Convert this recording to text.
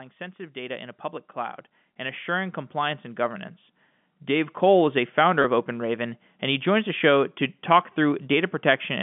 sensitive data in a public cloud and assuring compliance and governance. Dave Cole is a founder of OpenRaven, and he joins the show to talk through data protection